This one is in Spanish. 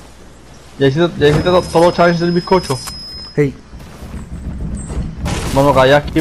¿Ya hiciste, ya todos los challenges del bizcocho? Hey. Vamos a aquí,